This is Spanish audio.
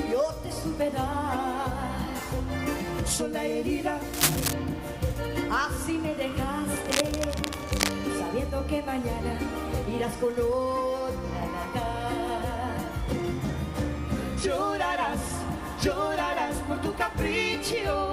yo te supe dar. Sola herida, así me dejaste, sabiendo que mañana irás con otra cara. Llorarás, llorarás por tu capricho.